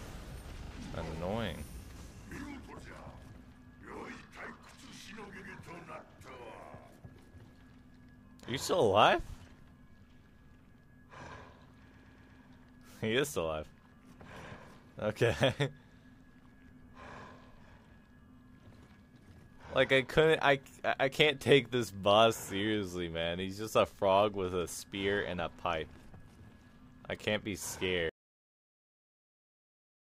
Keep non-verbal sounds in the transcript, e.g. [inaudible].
Annoying. Are you still alive? [laughs] he is still alive. Okay. [laughs] like I couldn't I I can't take this boss seriously, man. He's just a frog with a spear and a pipe. I can't be scared